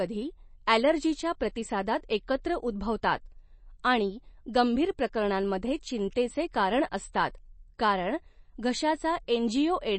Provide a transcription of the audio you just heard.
ॲलर्जीच्या प्रतिसादात एकत्र उद्भवतात आणि गंभीर प्रकरणांमध्ये चिंतेचे कारण असतात, कारण घशाचा एंजियोएडेमा